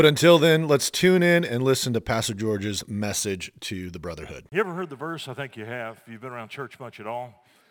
until then, let's tune in and listen to Pastor George's message to the brotherhood. You ever heard the verse? I think you have. You've been around church much at all.